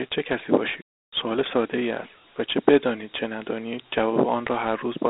چه کسی باشید؟ سوال سادهای است، و چه بدانید چه ندانید، جواب آن را هر روز با